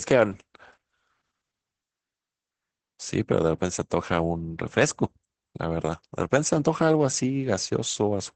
que Sí, pero de repente se antoja un refresco, la verdad. De repente se antoja algo así gaseoso,